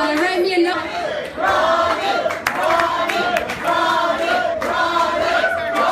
it. Write me a note.